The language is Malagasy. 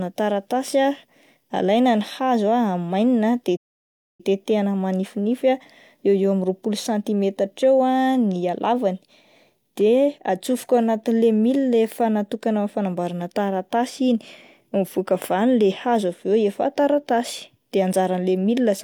taratasy ah, alaina ny hazo, amainina, de tetehina manifinify eo eo amin'ny roapolo sentimetatra eo ny halavany de atsofoka ao anatin'le milina efa natokana ho amin'ny fanamboarana taratasy iny, mivoaka avy any le hazo avy eo efa taratasy, de anjaran'ilay milina